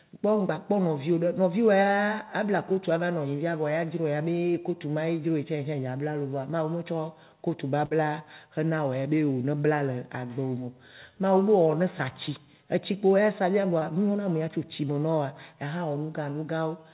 Kpɔ, ŋgba kpɔ nɔvi o ɖe. Nɔvio ya able akɔ tsu ɖe a va nɔ vɔa edzrɔ ya be ŋkotsu ma ye dzroe etsã edza bla lo vɔa mawu no tsɔ kotu blabla ena wo ya be ne bla le agbe wo me. Mawu be wɔwɔ ne satsi, etsi kpo oya sa fia kpoa be ŋonne amea tso tsi nu naoa, ya hã ewɔ ŋka ŋgã wo.